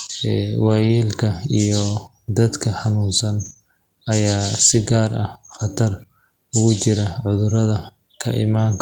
waayeelka iyo dadka xanuunsan ayaa si gaar ah khatar ugu jira cudurrada ka imaan